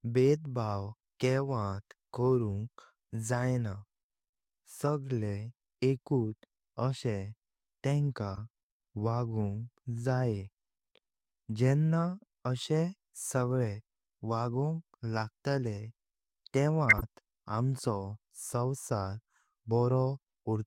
बेदभाव केवत करुंग जायेना सगळे एकुट आसें तेंका वागोंग जये। जेण्ना असे सगळे वागोंग लागतले तेंवत आमचो सवसार बरो